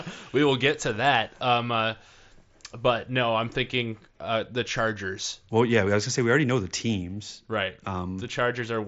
we will get to that. Um. Uh, but no, I'm thinking uh, the Chargers. Well, yeah, I was gonna say we already know the teams, right? Um, the Chargers are